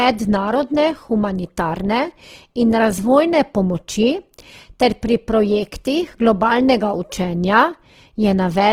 mednarodne humanitarne in razvojne pomoči ter pri projektih globalnega učenja, je